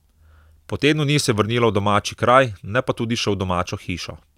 Po tednu dni se je vrnila v domači kraj, ne pa tudi še v domačo hišo.